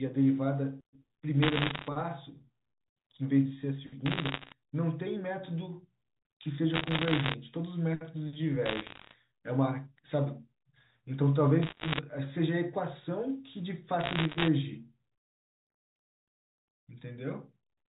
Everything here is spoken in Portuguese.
a derivada primeira no espaço, que em vez de ser a segunda, não tem método que seja convergente. Todos os métodos divergem. É uma, sabe? Então, talvez seja a equação que de- faça divergir, entendeu?